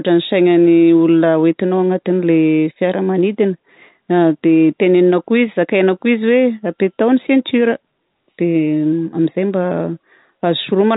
ny sainan'ny olona hoentinao anaty le fiara manidina. Dia teneninao koa izy zakainao koa izy hoe apetaho ny ceinture dia amin'izay mba azo soromana